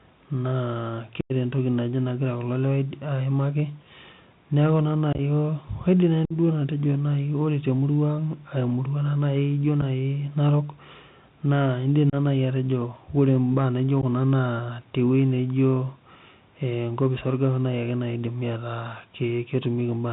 naa keeta entoki naje nagira kulo lewa ayimaki neeku ore naaji kaidim atejo ore temurua ang aa emurua ejio naaji Narok naa edim naaji atejo ore mbaa naijio Kuna tewueji nijio enkopis orgavanai edimie ataa ketumikie mbaa